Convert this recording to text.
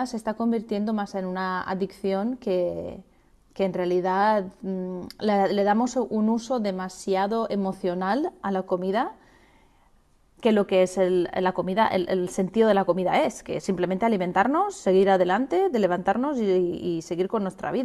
se está convirtiendo más en una adicción que, que en realidad mm, le, le damos un uso demasiado emocional a la comida que lo que es el, la comida, el, el sentido de la comida es, que es simplemente alimentarnos, seguir adelante, de levantarnos y, y seguir con nuestra